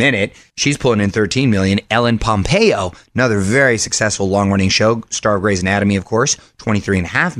minute. She's pulling in 13 million. Ellen Pompeo, another very successful long-running show, star of Grey's Anatomy, of course, 23.5